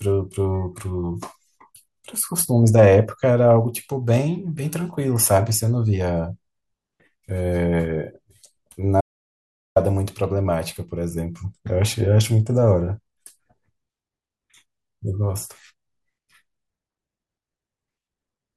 pro, Os costumes da época era algo, tipo, bem, bem tranquilo, sabe? Você não via é, nada piada muito problemática, por exemplo. Eu acho, eu acho muito da hora. Eu gosto.